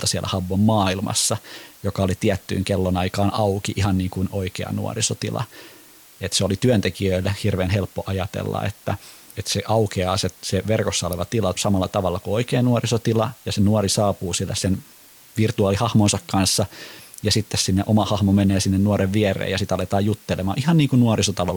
siellä Habbon maailmassa, joka oli tiettyyn kellonaikaan auki ihan niin kuin oikea nuorisotila. Et se oli työntekijöille hirveän helppo ajatella, että, että se aukeaa se, se verkossa oleva tila samalla tavalla kuin oikea nuorisotila ja se nuori saapuu sillä sen virtuaalihahmonsa kanssa ja sitten sinne oma hahmo menee sinne nuoren viereen ja sitä aletaan juttelemaan, ihan niin kuin nuorisotalolla